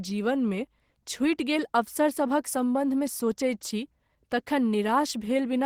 जीवनमे छुटि गेल अवसरसभक सम्बन्धमे सोचैत छी तखन निराश भेल बिना